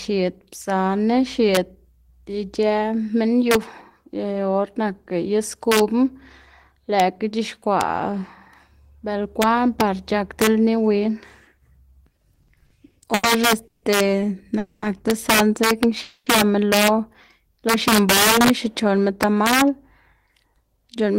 xyiꞌd pzanná xyiꞌd ic̲h̲ë minn yu y or nakga is kubna lëꞌkga c̲h̲ixkwaꞌ belkwaꞌn par c̲h̲ak ti lni win, or este nak desand dzekna xiama lo lo ximbalma xichonma tamal, c̲h̲uꞌnnma